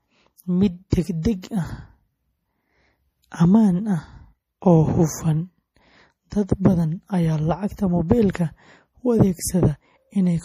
mid degdeg ah, ammaan ah, oo hufan. Dad badan ayaa lacagta moobilka u adeegsada inay